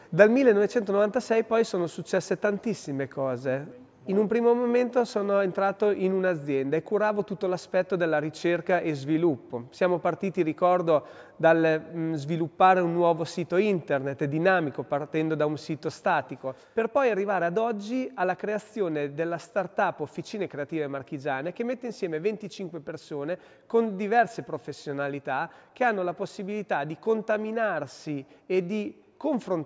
Dal 1996 poi sono successe tantissime cose, in un primo momento sono entrato in un'azienda e curavo tutto l'aspetto della ricerca e sviluppo. Siamo partiti, ricordo, dal mm, sviluppare un nuovo sito internet dinamico partendo da un sito statico, per poi arrivare ad oggi alla creazione della startup Officine Creative Marchigiane che mette insieme 25 persone con diverse professionalità che hanno la possibilità di contaminarsi e di confrontarsi